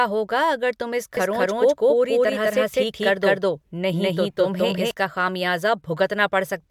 होगा अगर तुम इस खरोंच को पूरी तरह से ठीक कर दो, नहीं तो तुम्हें इसका खामियाजा भुगतना पड़ सकता